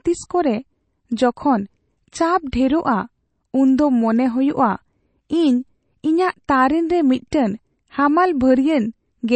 ᱛᱤᱥ ᱠᱚᱨᱮ, ᱡᱚᱠᱷᱚᱡ ᱪᱟᱯ ᱰᱷᱮᱨᱚᱜᱼᱟ, ᱩᱱᱫᱚ ᱢᱚᱱᱮ ᱦᱩᱭᱩᱜᱼᱟ ᱤᱧ ᱤᱧᱟᱹᱜ ᱛᱟᱨᱮᱱ ᱨᱮ ᱢᱤᱫᱴᱟᱝ ᱦᱟᱢᱟᱞ ᱵᱷᱟᱹᱨᱭᱟᱹᱧ